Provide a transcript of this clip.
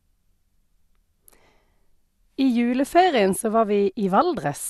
I juleferien så var vi i Valdres.